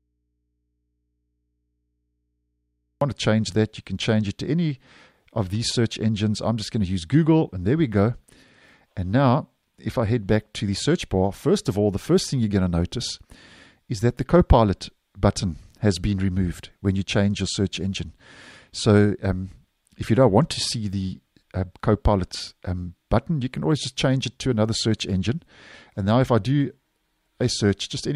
want to change that, you can change it to any of these search engines. I'm just going to use Google and there we go. And now if I head back to the search bar, first of all, the first thing you're going to notice is that the Copilot button has been removed when you change your search engine. So um, if you don't want to see the uh, Copilot um, button, you can always just change it to another search engine. And now if I do a search, just any